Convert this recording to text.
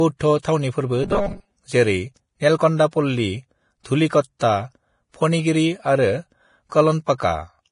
बौद्ध' थावनिफोरबो दं जेरै नेलकन्डापल्ली, धुलिकट्टा, फणिगिरी आरो कलनपका।"